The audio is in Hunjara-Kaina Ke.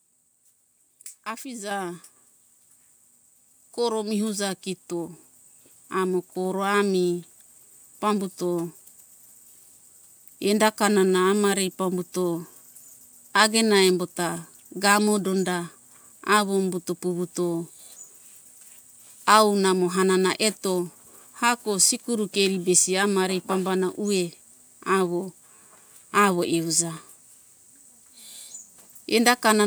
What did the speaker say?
Afija koro mihuja kito avo koro ami pambuto enda kanana amare pambuto agena embo ta gamo donda avo umbuto puvuto avo namo hanana eto pambo sikuru keri besi amare pambana ue avo - avo ieuja enda kanana